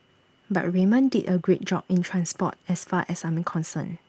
but Raymond did A great job in transport as far as I'm concerned